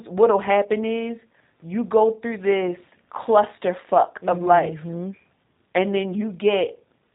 what'll happen is you go through this clusterfuck of mm-hmm. life and then you get